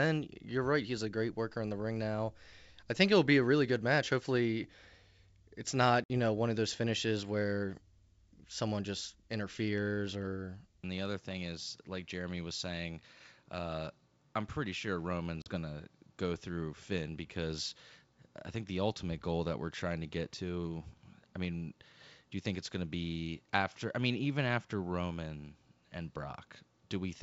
then. You're right. He's a great worker in the ring now. I think it'll be a really good match. Hopefully, it's not, you know, one of those finishes where someone just interferes or. And the other thing is, like Jeremy was saying, uh, I'm pretty sure Roman's going to go through Finn because I think the ultimate goal that we're trying to get to, I mean, do you think it's going to be after? I mean, even after Roman and Brock, do we